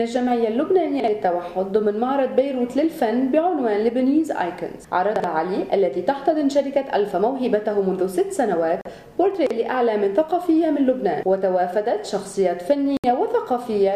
الجمعية اللبنانية للتوحد ضمن معرض بيروت للفن بعنوان لبنيز أيكونز عرض علي الذي تحتضن شركة ألفا موهبته منذ ست سنوات بورتري لأعلام ثقافية من لبنان وتوافدت شخصيات فنية وثقافية